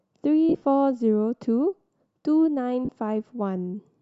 three four zero two two nine five one